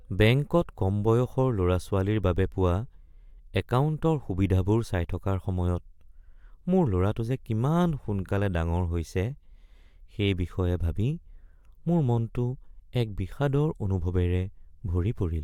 বেংকত কম বয়সৰ ল’ৰা-ছোৱালীৰ বাবে পোৱা একাউণ্টৰ সুবিধাবোৰ চাই থকাৰ সময়ত মোৰ ল’ৰাটো যে কিমান সোনকালে ডাঙৰ হৈছে সেই বিষয়ে ভাবি মোৰ মনটো এক বিষাদৰ অনুভৱেৰে ভৰি পৰিল।